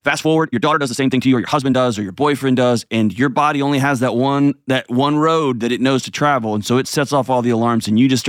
Fast forward, your daughter does the same thing to you, or your husband does, or your boyfriend does, and your body only has that one that one road that it knows to travel, and so it sets off all the alarms, and you just